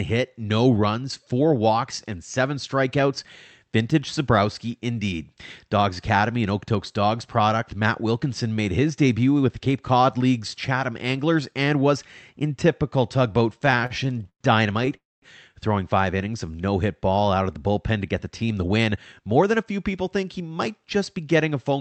hit, no runs, four walks, and seven strikeouts. Vintage Sabrowski, indeed. Dawgs Academy and Okotoks Dawgs product. Matt Wilkinson made his debut with the Cape Cod League's Chatham Anglers and was, in typical tugboat fashion, dynamite throwing five innings of no hit ball out of the bullpen to get the team the win. More than a few people think he might just be getting a phone